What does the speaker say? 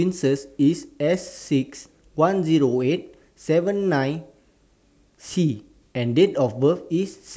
sequence IS S six one Zero eight seven five nine C and Date of birth IS